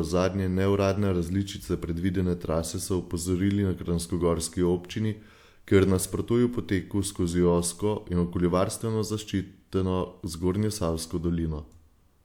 zadnje neuradne različice predvidene trase so opozorili na kranjskogorski občini, kjer nasprotujejo poteku skozi ozko in okoljevarstveno zaščiteno Zgornjesavsko dolino.